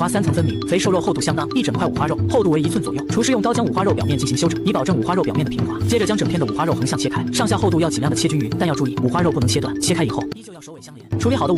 花三层分明，肥瘦肉厚度相当。一整块五花肉厚度为一寸左右。厨师用刀将五花肉表面进行修整，以保证五花肉表面的平滑。接着将整片的五花肉横向切开，上下厚度要尽量的切均匀，但要注意五花肉不能切断。切开以后依旧要首尾相连。处理好的五